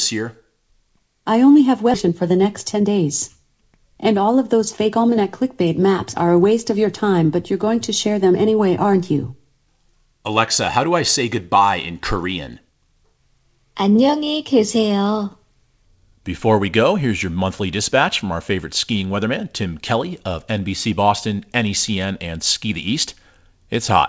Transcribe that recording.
year? I only have weather for the next 10 days. And all of those fake almanac clickbait maps are a waste of your time, but you're going to share them anyway, aren't you? Alexa, how do I say goodbye in Korean? 안녕히 계세요. Before we go, here's your monthly dispatch from our favorite skiing weatherman, Tim Kelly of NBC Boston, NECN, and Ski the East. It's hot,